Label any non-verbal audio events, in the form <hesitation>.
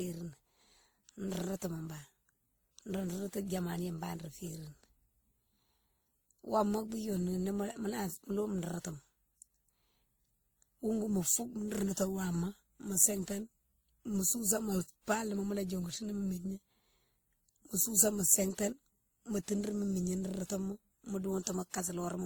férine roudoutouma banne, nro roudoutou diamaliyan banne nro férine, woma biyoni ni <hesitation> mo lome roudoutouma wougou mo foug, roudoutoutou wama mo sitane mo sousa mo balima mola yongoutini migha, mo sousa mo sitane mo tidrini migna roudoutouma mo doutouni mo kasiloréma